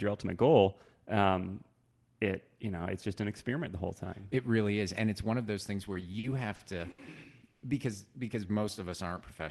your ultimate goal um, it you know it's just an experiment the whole time it really is and it's one of those things where you have to because because most of us aren't professional